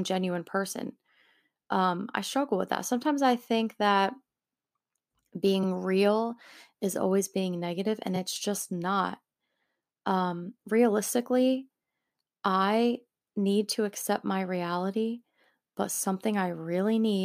genuine person um, I struggle with that. Sometimes I think that being real is always being negative, and it's just not. Um, realistically, I need to accept my reality, but something I really need